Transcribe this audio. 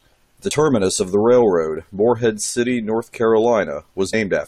The terminus of the railroad, Morehead City, North Carolina, was named after